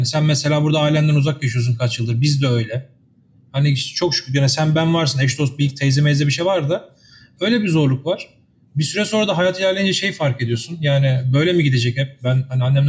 sen mesela burada ailenden uzak yaşıyorsun kaç yıldır. Biz de öyle. Hani çok şükür gene sen ben varsın. Eş dost bir teyze meyze bir şey var da. Öyle bir zorluk var. Bir süre sonra da hayat ilerleyince şey fark ediyorsun. Yani böyle mi gidecek hep? Ben hani